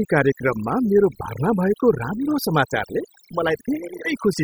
कार्यक्रममा मेरो भर्ना भएको राम्रो समाचारले मलाई धेरै खुसी